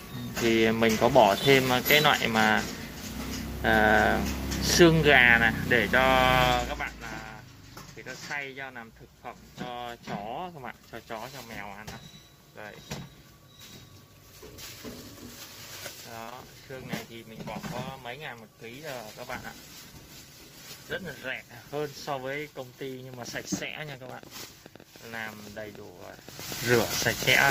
thì mình có bỏ thêm à, cái loại mà à, xương gà này để cho các bạn là thì nó xay cho làm thực phẩm cho chó các bạn cho chó cho mèo ăn này. đấy đó xương này thì mình bỏ có mấy ngàn một ký rồi các bạn ạ rất là rẻ hơn so với công ty nhưng mà sạch sẽ nha các bạn làm đầy đủ rồi rửa sạch sẽ rồi